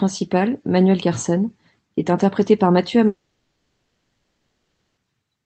principal, Manuel Carsen, est interprété par Mathieu